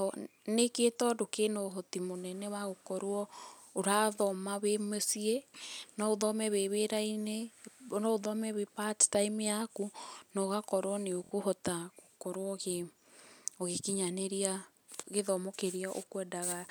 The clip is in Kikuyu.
nĩ tondũ kĩna kĩna ũhoti mũnene wa gũkorwo ũrathoma wĩ mũciĩ, no ũthome wĩ wĩra-inĩ, no ũthome wĩ Part-time yaku, na ũgakorwo nĩ ũkũhota gũkorwo ũgĩkinyanĩria gĩthomo kĩrĩa ũkwendaga